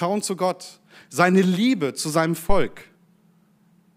zu Gott, seine Liebe zu seinem Volk